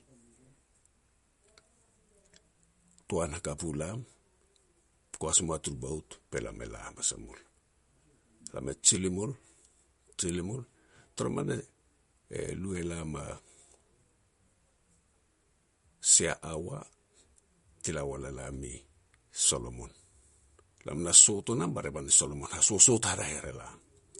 toan hakap u lam, koas moa turu bout, be lam e la hamas a mul. Lam e jil i mul, jil i mul, toroman e-e lu elam a sia awa ti la wal a lam i Solomon. Be lam na sot o nam ba revan ni Solomon e hasosot hareah er elam.